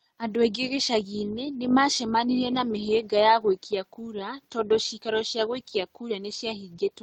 Andũ aingĩ gĩcagi-inĩ nĩ maacemanirie na mĩhĩnga ya gũikia kura tondũ ciikaro cia gũikia kura nĩ ciahingũtwo.